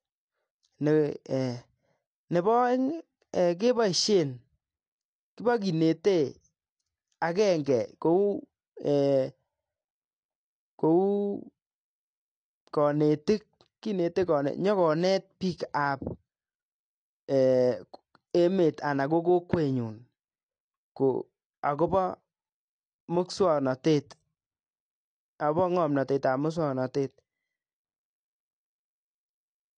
Nebo oeng keboishen, kibokinete agenge kou konetik kinete nyokonet biik ab emet anan ko kokwenyon agobo ng'omnatet ab muswaknatet.